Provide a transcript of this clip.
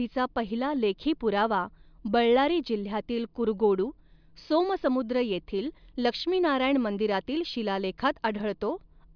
पहिला लेखी पुरावा बळ्ळारी जिल्ह्यातील कुरुगोडू, सोमसमुद्र येथील लक्ष्मीनारायण मंदिरातील शीलालेखात आढळतो